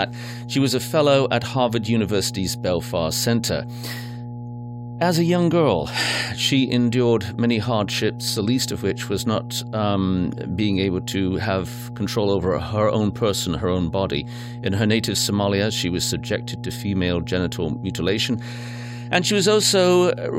that, she was a fellow at Harvard University's Belfer Center. As a young girl, she endured many hardships, the least of which was not um, being able to have control over her own person, her own body. In her native Somalia, she was subjected to female genital mutilation and she was also